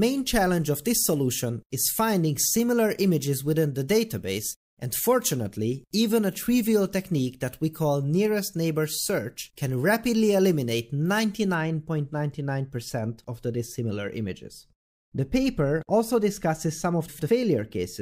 main challenge of this solution is finding similar images within the database, and fortunately, even a trivial technique that we call nearest neighbor search can rapidly eliminate 99.99% of the dissimilar images. The paper also discusses some of the failure cases,